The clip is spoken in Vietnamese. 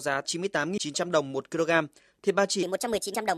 giá 98.900 đồng 1 kg, thịt ba chỉ 119.900 đồng